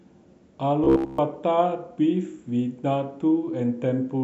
Alu Beef Vindaloo and